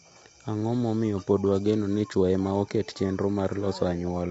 Ang’o momiyo pod wageno ni chwo ema oket chenro mar loso anyuola?